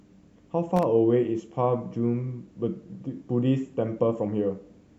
how far away is Puat June Buddhist Temple from here